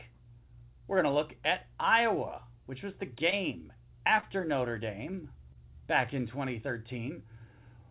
we're going to look at Iowa, which was the game after Notre Dame back in 2013.